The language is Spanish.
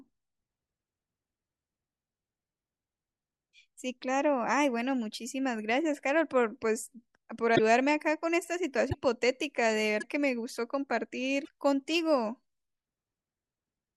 sí, claro. Ay, bueno, muchísimas gracias, Carol, por, pues, por ayudarme acá con esta situación hipotética. De verdad que me gustó compartir contigo.